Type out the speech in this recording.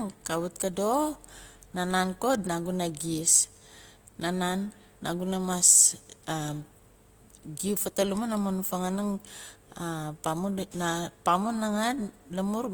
kawit ka doxo na nan ko naguna giz maah naan naguna mas giu fatelamin amun fanganang pamu nangaa lamun